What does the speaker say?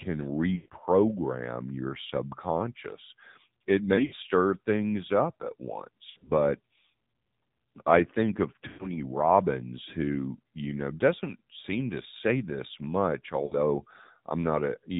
can reprogram your subconscious. It may stir things up at once, but I think of Tony Robbins, who, you know, doesn't seem to say this much, although I'm not a you